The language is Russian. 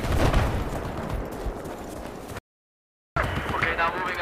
Okay, now moving